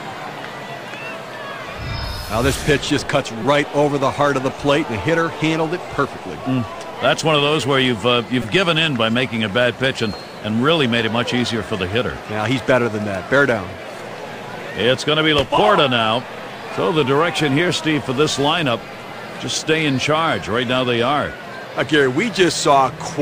Now this pitch just cuts right over the heart of the plate. The hitter handled it perfectly. Mm. That's one of those where you've uh, you've given in by making a bad pitch and and really made it much easier for the hitter. Yeah, he's better than that. Bear down. It's going to be LaPorta now. So the direction here, Steve, for this lineup, just stay in charge. Right now they are. Uh, Gary, we just saw